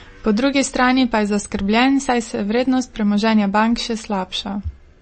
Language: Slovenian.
Po drugi strani pa je zaskrbljen, saj se vrednost premoženja bank še slabša.